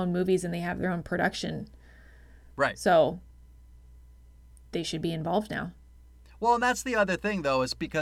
own movies and they have their own production. Right. So they should be involved now. Well, and that's the other thing, though, is because